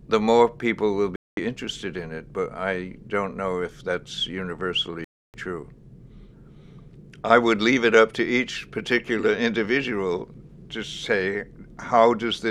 the more people will be interested in it, but I don't know if that's universally true. I would leave it up to each particular individual to say, how does this